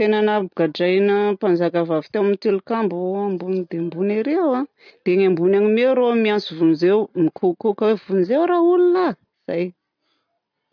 tena nampigadraina mpanjaka vavy teo amin'ny tilikambo ambony dia ambony ery aho dia eny ambony any mi rô miantso vonjeo mikôkôka hoe vonjeo rey olona a. Dia zay!